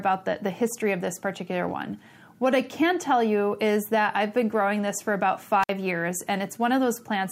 about the, the history of this particular one. What I can tell you is that I've been growing this for about five years, and it's one of those plants